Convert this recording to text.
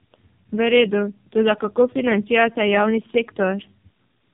V redu, toda kako financirate javni sektor?